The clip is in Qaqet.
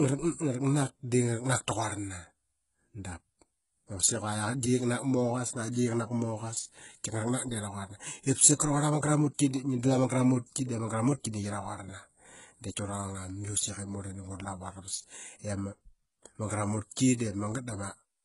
Ngaraknak de ngaraknak taquarlna dap quasik iqua aqaik de qiknak moqas. Tika ngaraknak de raquarlna ip seka raquarl ama gramutki i dep ngia dal ama gramutkide de dip ngaraknak taquarlna. De qaki ura vanga ma music, murl i nav ura lava uravas. I ania gramutki dap nganama